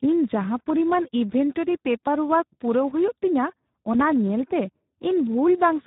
ᱤᱧ ᱡᱟᱦᱟᱸ ᱯᱚᱨᱤᱢᱟᱱ ᱤᱱᱵᱷᱮᱱᱴᱚᱨᱤ ᱯᱮᱯᱟᱨ ᱳᱣᱟᱨᱠ ᱯᱩᱨᱟᱹᱣ ᱦᱩᱭᱩᱜ ᱛᱤᱧᱟᱹ ᱚᱱᱟ ᱧᱮᱞᱛᱮ, ᱤᱧ ᱵᱷᱩᱞ ᱵᱟᱝ